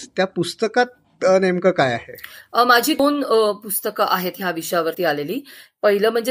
त्या पुस्तकात नेमकं काय आहे माझी दोन पुस्तकं आहेत ह्या विषयावरती आलेली पहिलं म्हणजे